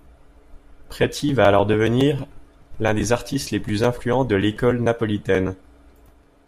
Preti va alors devenir l'un des artistes les plus influents de l'école napolitaine.